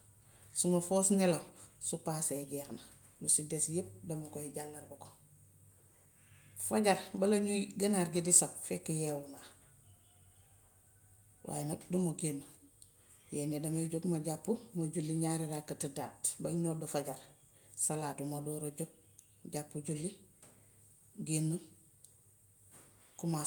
Suma first nelaw su paasee jeex na. Lu si des yépp dama koy jàllarbi ko. Fajar bala ñuy ganaar gi di sab, fekk yewwu naa waaye duma génn. Lee-lee damay jóg ma jàppu, ma julli ñaari ràkka tëddaat bañ noddu fajar, salaatu ma door a jóg, jàppu julli, génn, kumaase